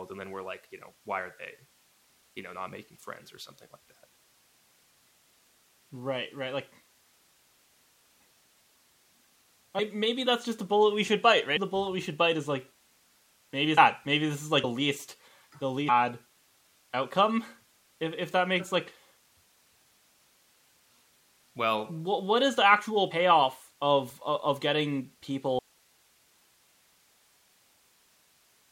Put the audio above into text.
and then we're like, you know, why are they you know not making friends or something like that right right like i maybe, maybe that's just a bullet we should bite right the bullet we should bite is like maybe it's bad maybe this is like least the least bad outcome if, if that makes sense like well what, what is the actual payoff of of getting people